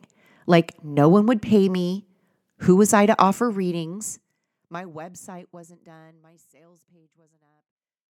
Like no one would pay me. Who was I to offer readings? My website wasn't done, my sales page wasn't up.